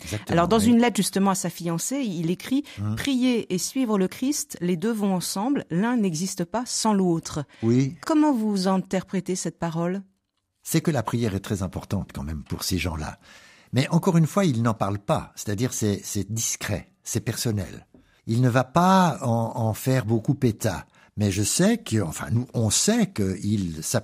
exactement, Alors dans une lettre justement à sa fiancée, il écrit hum. prier et suivre le Christ, les deux vont ensemble, l'un n'existe pas sans l'autre. Oui. Comment vous interprétez cette parole C'est que la prière est très importante quand même pour ces gens-là. Mais encore une fois, il n'en parle pas, c'est-à-dire c'est discret, c'est personnel il ne va pas en, faire beaucoup état. Mais je sais que, enfin, nous, on sait qu'il